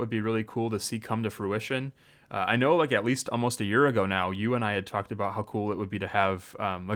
would be really cool to see come to fruition. Uh, I know, like at least almost a year ago now, you and I had talked about how cool it would be to have um, like